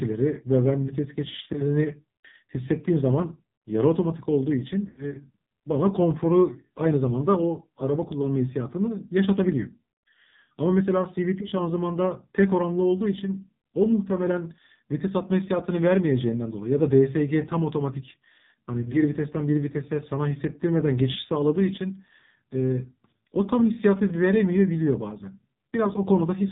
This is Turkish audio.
ileri ve ben vites geçişlerini hissettiğim zaman yarı otomatik olduğu için e, bana konforu aynı zamanda o araba kullanma hissiyatını yaşatabiliyor. Ama mesela CVT şanzımanda tek oranlı olduğu için o muhtemelen vites atma hissiyatını vermeyeceğinden dolayı ya da DSG tam otomatik hani bir vitesten bir vitese sana hissettirmeden geçiş sağladığı için e, o tam hissiyatı veremiyor biliyor bazen. Biraz o konuda his